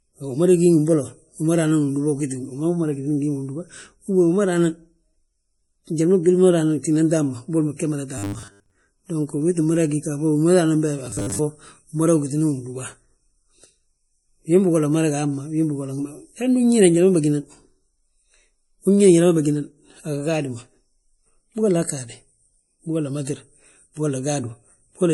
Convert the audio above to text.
Wi mada gí mbolo, wi ma raa nan undúba, ugiti wi, wi ma umada ngiti ngi hí ma gdúba. Uben wi ma raa nan, njali ma gwili ma raa nan, gina ta hamma boli mo gee mada ta hamma. Dong wii tti mada gí gafogo wi ma raa nan be a feri fo, umada wi gitini undúba. Win bigolla mada ga hamma, win bigolla, hande unñíne njali ma bâgi nan, unyaaye njali ma bâgi nan, a gigaadi ma. Bigolla gaade, bigolla matir, bigolla gaadu, bigolla